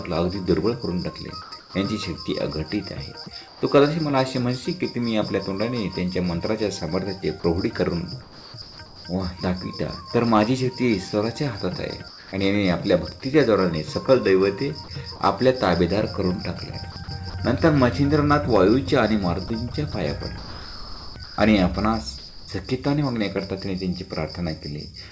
टाकलं अगदी दुर्बळ करून टाकले यांची शक्ती अघटित आहे तू कदाचित मला असे म्हणशील की तुम्ही आपल्या तोंडाने त्यांच्या मंत्राच्या सामर्थ्याचे प्रोहडी करून वा दाखविता तर माझी शक्ती ईश्वराच्या हातात आहे आणि याने आपल्या भक्तीच्या जोराने सकल दैवते आपल्या ताबेदार करून टाकल्या नंतर मच्छिंद्रनाथ वायूच्या आणि मारुतींच्या पाया पडले आणि आपणास सखिताने मागण्याकरता तिने त्यांची प्रार्थना केली